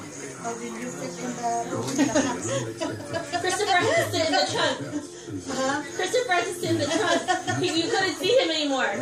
Christopher has to sit in the trunk. -huh. Christopher has to sit in the trunk. you couldn't see him anymore.